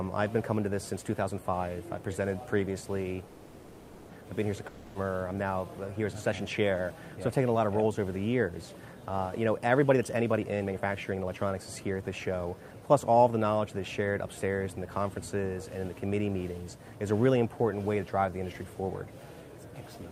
I've been coming to this since 2005. I presented previously. I've been here as a customer. I'm now uh, here as a session chair. So I've taken a lot of roles over the years. Uh, you know, everybody that's anybody in manufacturing and electronics is here at this show plus all of the knowledge that's shared upstairs in the conferences and in the committee meetings is a really important way to drive the industry forward. Excellent.